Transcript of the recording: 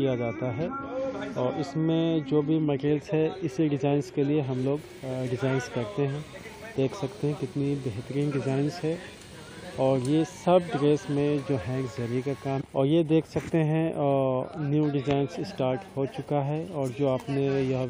किया जाता है और इसमें जो भी मटेरियल्स है इसी डिज़ाइंस के लिए हम लोग डिज़ाइंस करते हैं देख सकते हैं कितनी बेहतरीन डिज़ाइंस है और ये सब ड्रेस में जो है जरिए का काम और ये देख सकते हैं न्यू डिज़ाइंस स्टार्ट हो चुका है और जो आपने यह